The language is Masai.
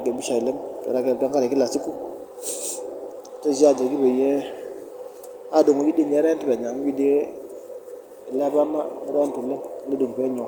irekebisha oleng' peeku kelotu enkare kila siku, naitoki sii ajoki peyie aadung'oki toi ninye rent penyo amu ijio doi kilepa ena rent oleng' nedung' penyo